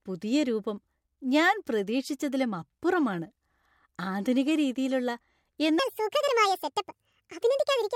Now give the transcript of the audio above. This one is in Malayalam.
പുതിയ രൂപം ഞാൻ പ്രതീക്ഷിച്ചതിലും അപ്പുറമാണ്; ആധുനികരീതിയിലുള്ള എന്നാൽ സുഖകരമായ ആയ സെറ്റ് അപ്പ് അഭിനന്ദിക്കാതിരിക്കാൻ